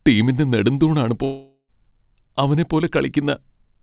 ടീമിൻ്റെ നെടുംതൂണാണ് അവനെ പോലെ കളിക്കുന്ന